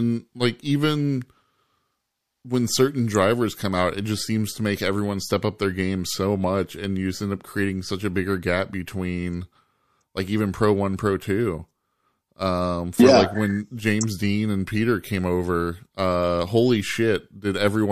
and like even when certain drivers come out, it just seems to make everyone step up their game so much and you end up creating such a bigger gap between like even pro 1 pro 2. Um for yeah. like when James Deane and Peter came over, uh holy shit, did everyone